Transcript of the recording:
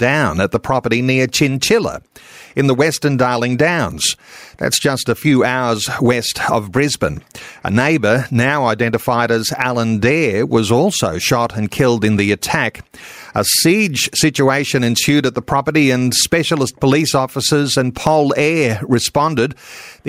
down at the property near Chinchilla in the Western Darling Downs. That's just a few hours west of Brisbane. A neighbour, now identified as Alan Dare, was also shot and killed in the attack. A siege situation ensued at the property, and specialist police officers and PolAir responded